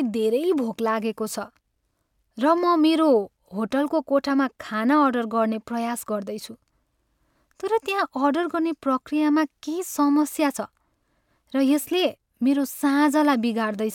धेरै भोक लागेको छ, र म मेरो होटलको कोठामा खाना अर्डर गर्ने प्रयास गर्दैछु, तर त्यहाँ अर्डर गर्ने प्रक्रियामा केही समस्या छ, र यसले मेरो साँझलाई बिगार्दैछ।